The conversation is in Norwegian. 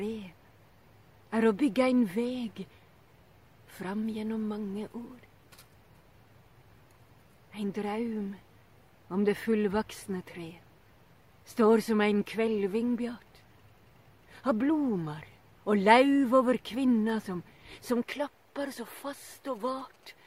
er å bygge ein veg fram gjennom mange år. Ein draum om det fullvaksne tre står som ein kvelvingbjart av blomar og lauv over kvinna som, som klapper så fast og vart,